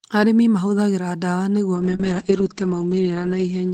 Arĩmi mahũthĩraga dawa nĩguo mĩmera ĩrute maumĩrĩra na ihenya.